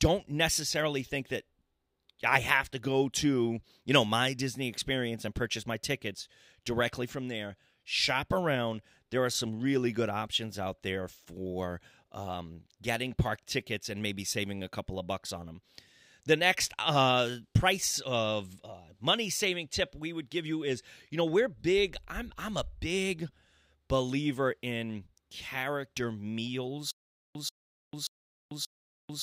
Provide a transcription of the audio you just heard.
don't necessarily think that I have to go to, you know, my Disney experience and purchase my tickets directly from there. Shop around. There are some really good options out there for um, getting park tickets and maybe saving a couple of bucks on them the next uh, price of uh, money saving tip we would give you is you know we're big i'm i'm a big believer in character meals